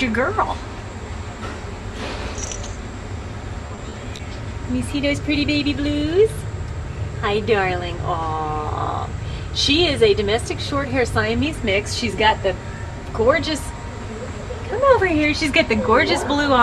your girl. You see those pretty baby blues? Hi, darling. Aww. She is a domestic short hair Siamese mix. She's got the gorgeous, come over here. She's got the gorgeous blue